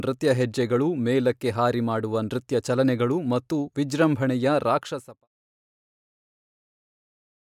ನೃತ್ಯ ಹೆಜ್ಜೆಗಳು, ಮೇಲಕ್ಕೆ ಹಾರಿ ಮಾಡುವ ನೃತ್ಯ ಚಲನೆಗಳು ಮತ್ತು ವಿಜೃಂಭಣೆಯ ರಾಕ್ಷಸ ಪಾತ್ರಗಳಿಗೆ ತೆಂಕುತಿಟ್ಟು ಹೆಸರುವಾಸಿಯಾಗಿದೆ.